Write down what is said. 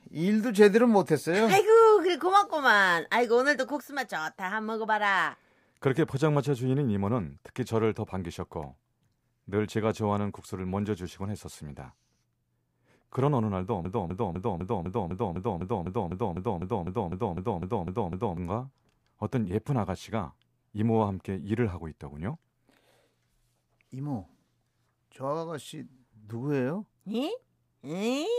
일도 제대로 못했어요. 아이고 그래 고맙고만. 아이고 오늘도 국수 맛 좋다. 한 먹어봐라. 그렇게 포장마차 주인인 임원은 특히 저를 더 반기셨고 늘 제가 좋아하는 국수를 먼저 주시곤 했었습니다. 그런 어느 날도 그날부턴가 어떤 예쁜 아가씨가 이모와 함께 일을 하고 있더군요. 이모, 저 아가씨 누구예요? 이? 응,